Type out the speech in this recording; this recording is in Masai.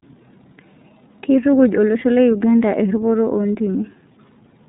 Keitukuj olosho le Uganda erripoto oo ntimi